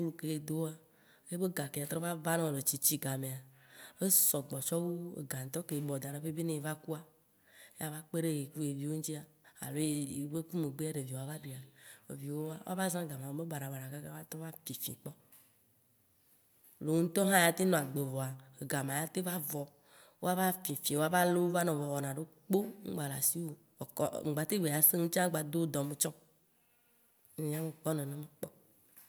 ke ye edo woa, yebe ga ke atrɔ va nɔ tsitsi gamea, esɔ gbɔ tsɔ wu ega ŋtɔ ke ebɔ daɖe be ne yi va kua, ya va kpe ɖe ye ku ye viwo ŋtia, alo yi be ku megbea, ɖeviawo ava ɖuia, eviwowoa, woava zã ega ma be baɖa, baɖa kaka woatrɔ va fĩfi gbɔ. Ɖewo wò ŋtɔ hã atem anɔ agbe voa, ega ma ya tem va vɔ. Woava fĩfi woa le va nɔ voa wɔna ɖekpo mgba le asiwo. Mgba teŋ gba dza sẽ ŋu tsã agba de wo dɔ me tsã o. Nye me kpɔ nenema kpɔ